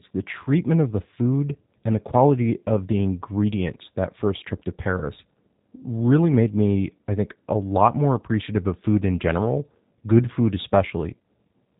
the treatment of the food, and the quality of the ingredients that first trip to Paris really made me, I think, a lot more appreciative of food in general, good food especially.